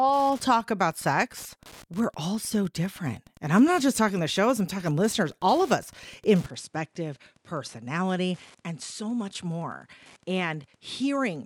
all talk about sex, we're all so different and I'm not just talking the shows, I'm talking listeners, all of us in perspective, personality, and so much more. And hearing